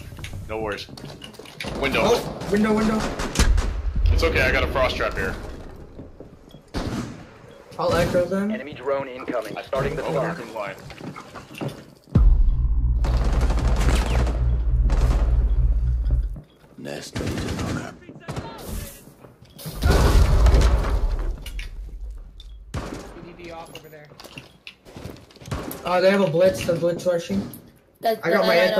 you. No worries. Window. Oh, window, window. It's okay, I got a frost trap here. I'll echo them. Enemy drone incoming. Starting the fire. Oh, clock. Line. Nest made in honor. off over there. Uh, they have a blitz. The blitz rushing. That, I got no, my no, echo